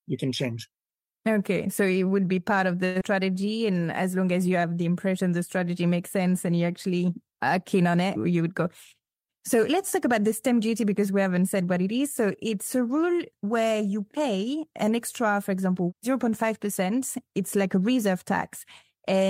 you can change. Okay, so it would be part of the strategy. And as long as you have the impression the strategy makes sense and you actually are keen on it, you would go. So let's talk about the stamp duty because we haven't said what it is. So it's a rule where you pay an extra, for example, 0.5%. It's like a reserve tax. And